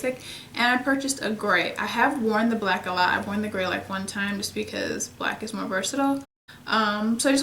and I purchased a gray. I have worn the black a lot. I've worn the gray like one time just because black is more versatile. Um, so I just